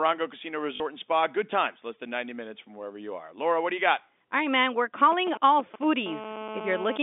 Morongo Casino Resort and Spa. Good times, less than 90 minutes from wherever you are. Laura, what do you got? All right, man, we're calling all foodies. If you're looking